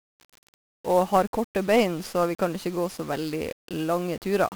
Og har korte bein, så vi kan ikke gå så veldig lange turer.